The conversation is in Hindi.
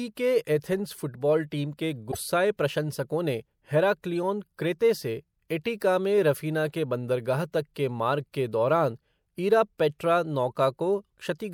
एथेंस फ़ुटबॉल टीम के गुस्साए प्रशंसकों ने हेराक्लियोन, क्रेते से एटिका में रफ़ीना के बंदरगाह तक के मार्ग के दौरान 'इरापेट्रा' नौका को क्षतिग्रस्त